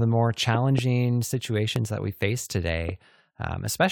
the more challenging situations that we face today, um, especially